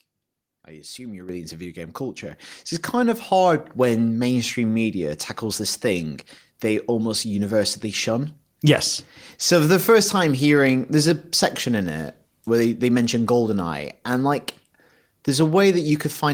I assume you're really into video game culture. So it's kind of hard when mainstream media tackles this thing they almost universally shun. Yes. So for the first time hearing, there's a section in it where they, they mention Goldeneye, and like, there's a way that you could find